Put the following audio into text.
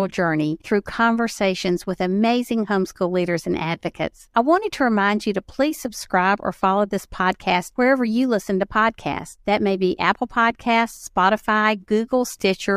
journey through conversations with amazing homeschool leaders and advocates. I wanted to remind you to please subscribe or follow this podcast wherever you listen to podcasts. That may be Apple Podcasts, Spotify, Google, Stitcher,